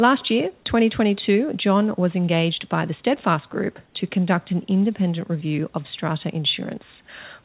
Last year, 2022, John was engaged by the Steadfast Group to conduct an independent review of strata insurance,